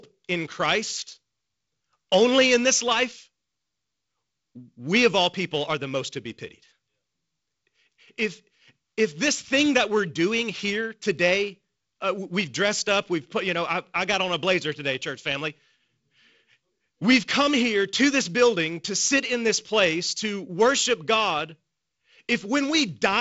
in Christ only in this life, we of all people are the most to be pitied. If, if this thing that we're doing here today, uh, we've dressed up, we've put, you know, I, I got on a blazer today, church family. We've come here to this building to sit in this place to worship God. If when we die,